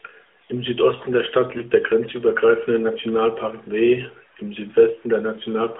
Im Südosten der Stadt liegt der grenzübergreifende Nationalpark W, im Südwesten der Nationalpark